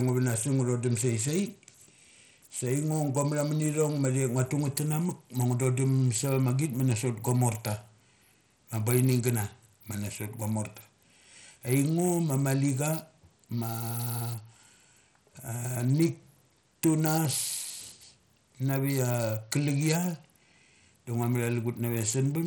ngu van nasung ngu tho dum saisai. Sa aingo gua matha mun ithong ma thiathik ngua tu ngeth in na muk ma do clum sava ma git ma na sot guamorta ma baining gana mana sot guamor ta. Aingo ma malicha ma nik tunas na ve ia kalichia, da ngua matha alugut na veia sanbarn